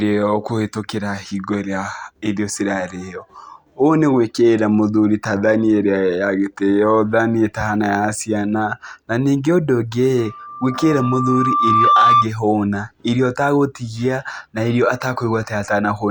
ao kũhĩtũkĩra hingo ĩrĩa irio cirarĩo. Ũũ nĩ gwĩkĩrĩra mũthuri ta thani ĩrĩa ya gĩtĩo, thani ĩtahana ya ciana, na ningĩ ũndũ ũngĩ-ĩ gwĩkĩrĩra mũthuri irio angĩhũna, irio atagũtigia na irio atakũigua ta atanahũna,